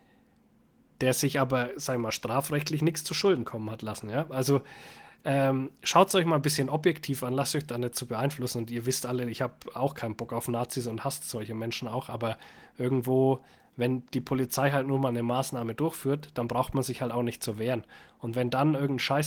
der sich aber, sagen wir mal, strafrechtlich nichts zu Schulden kommen hat lassen. Ja? Also ähm, schaut es euch mal ein bisschen objektiv an, lasst euch da nicht zu beeinflussen. Und ihr wisst alle, ich habe auch keinen Bock auf Nazis und hasst solche Menschen auch, aber irgendwo wenn die Polizei halt nur mal eine Maßnahme durchführt, dann braucht man sich halt auch nicht zu wehren. Und wenn dann irgendein Scheiß